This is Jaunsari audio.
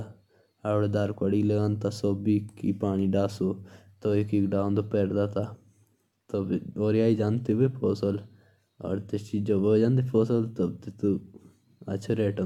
फसल अच्छी